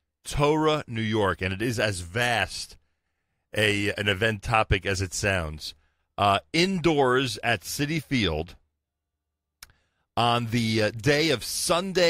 Torah New York, and it is as vast a an event topic as it sounds. Uh, indoors at Citi Field on the uh, day of Sunday,